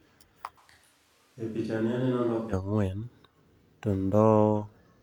E picha ni aneno ndope ang'wen, to ndope